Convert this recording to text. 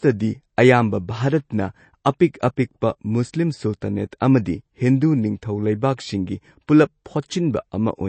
ꯑꯗꯨꯗꯗꯤ, ꯑꯌꯥꯝꯕ ꯚꯥꯔꯠꯅ ꯑꯄꯤꯛ ꯑꯄꯤꯛꯄ ꯃꯨꯁꯂꯤꯝ ꯁꯨꯜꯇꯥꯅꯦꯠ ꯑꯃꯗꯤ ꯍꯤꯟꯗꯨ ꯅꯤꯡꯊꯧ ꯂꯩꯕꯥꯛꯁꯤꯡꯒꯤ ꯄꯨꯂꯞ ꯐꯣꯠꯆꯤꯟꯕ ꯑꯃ